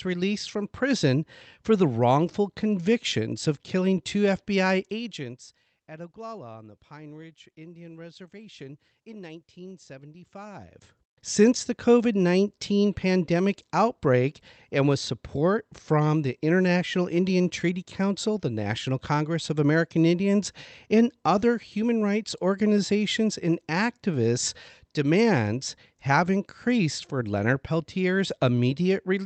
release from prison for the wrongful convictions of killing two FBI agents at Oglala on the Pine Ridge Indian Reservation in 1975 since the COVID 19 pandemic outbreak and with support from the International Indian Treaty Council, the National Congress of American Indians, and other human rights organizations and activists, demands have increased for Leonard Peltier's immediate